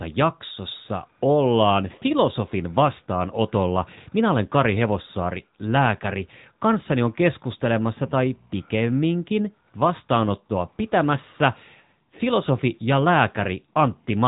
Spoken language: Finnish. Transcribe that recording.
jaksossa ollaan filosofin vastaanotolla. Minä olen Kari Hevossaari, lääkäri. Kanssani on keskustelemassa tai pikemminkin vastaanottoa pitämässä filosofi ja lääkäri Antti